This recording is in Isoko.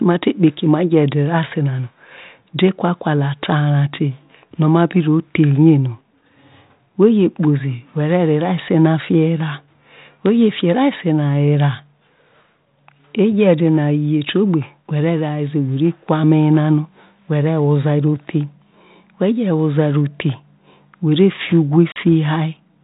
ma te kpeki ma re je de erace na no te ekakala te areo te no̱ ma bi ro the rie no who je kpozi who reho̱ erace na erae no aje di na yetegbe who reha ze who ve kwa ame yena no̱ who̱ ve we̱ za ro the who ve fi uwe fiha